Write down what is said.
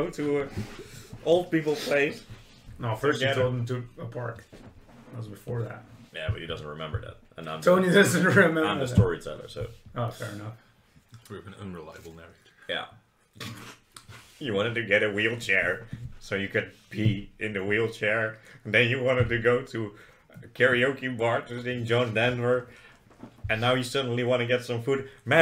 to old people place. No, first you told him to a park. That was before that. Yeah, but he doesn't remember that. And I'm Tony the, doesn't remember. I'm the storyteller, so. Oh, fair enough. We're an unreliable narrator. Yeah. You wanted to get a wheelchair so you could pee in the wheelchair. And then you wanted to go to a karaoke bar to sing John Denver. And now you suddenly want to get some food. Man,